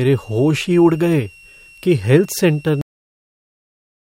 होश ही उड़ गए कि हेल्थ सेंटर हो